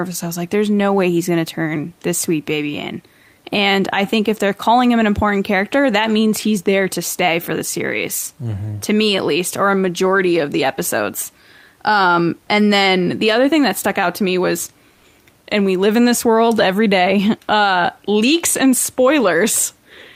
nervous. I was like, there's no way he's going to turn this sweet baby in. And I think if they're calling him an important character, that means he's there to stay for the series, mm-hmm. to me at least, or a majority of the episodes. Um, and then the other thing that stuck out to me was, and we live in this world every day, uh, leaks and spoilers